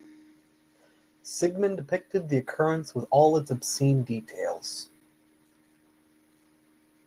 Sigmund depicted the occurrence with all its obscene details.